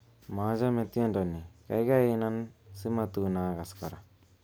Machame tiendo ni kaikai inan simatun agas kora